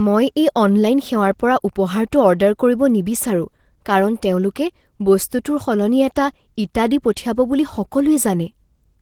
মই এই অনলাইন সেৱাৰ পৰা উপহাৰটো অৰ্ডাৰ কৰিব নিবিচাৰোঁ কাৰণ তেওঁলোকে বস্তুটোৰ সলনি এটা ইটা দি পঠিয়াই বুলি সকলোৱে জানে।